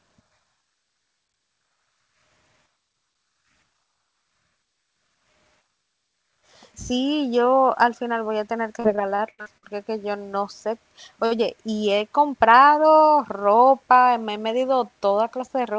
Sí, yo al final voy a tener que regalarlos porque es que yo no sé. Oye, y he comprado ropa, me he medido toda clase de